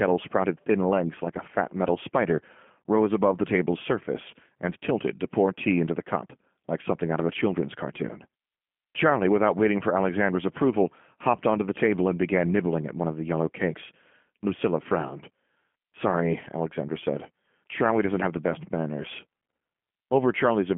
kettle sprouted thin legs like a fat metal spider, rose above the table's surface and tilted to pour tea into the cup, like something out of a children's cartoon. Charlie, without waiting for Alexandra's approval, hopped onto the table and began nibbling at one of the yellow cakes. Lucilla frowned. Sorry, Alexandra said. Charlie doesn't have the best manners. Over Charlie's